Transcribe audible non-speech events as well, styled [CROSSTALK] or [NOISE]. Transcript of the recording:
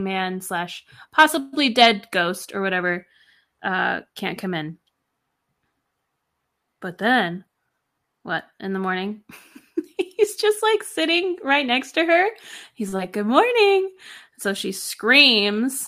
man slash possibly dead ghost or whatever uh, can't come in. But then, what in the morning? [LAUGHS] he's just like sitting right next to her. He's like, "Good morning." So she screams,